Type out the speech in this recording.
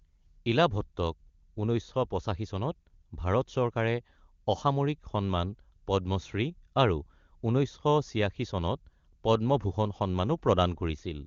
ইলা ভট্টক ১৯৮৫ চনত ভাৰত চৰকাৰে অসামৰিক সন্মান পদ্মশ্ৰী, আৰু ১৯৮৬ চনত পদ্মভূষণ সন্মানো প্ৰদান কৰিছিল।